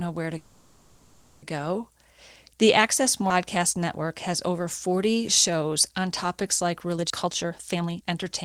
know where to go? The Access More Podcast Network has over 40 shows on topics like religion, culture, family, entertainment,